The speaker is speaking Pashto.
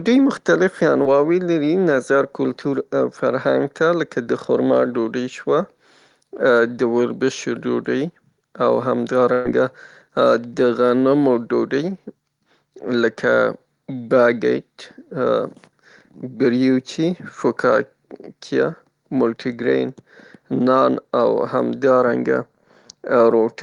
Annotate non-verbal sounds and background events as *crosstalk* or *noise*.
ډوډۍ مختلفې انواوې لري نظر کولتور او فرهنګ ته لکه د خرما ډوډۍ شوه، د وربشو ډوډۍ او همدارنګه د غنمو ډوډۍ لکه بګیج، بریوچي، فکاکیا، مولتي ګرین، نان *hesitation* او همدارنګه روټۍ،